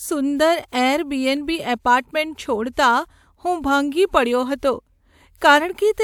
સુંદર Airbnb apartment છોડતા હું ભાંગી પડ્યો હતો કારણ કે